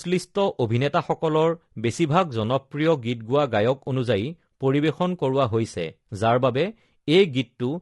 সংশ্লিষ্ট অভিনেতাসকলৰ বেছিভাগ জনপ্ৰিয় গীত গোৱা গায়ক অনুযায়ী পৰিৱেশন কৰোৱা হৈছে, যাৰ বাবে এই গীতটো